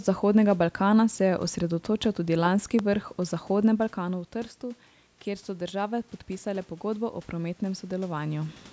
Zahodnega Balkana se je osredotočal tudi lanski vrh o Zahodnem Balkanu v Trstu, kjer so države podpisale pogodbo o prometnem sodelovanju.